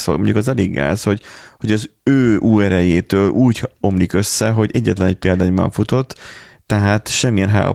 mondjuk az elég gáz, hogy, hogy az ő URL-jétől úgy omlik össze, hogy egyetlen egy példány már futott, tehát semmilyen HA